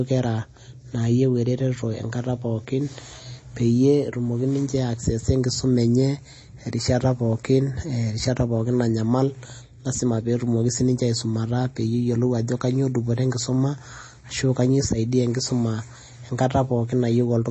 kera naayieu eretoto enkata pookin peyie etumoki ninche ai access enkisuma enye erishata pookin, erishata pookin nanyamal netumoki sininche aisumata peyie eyiolou ajo kainyioo dupoto enkisuma ashu kainyioo isaidia enkisuma enakata pookin nayieu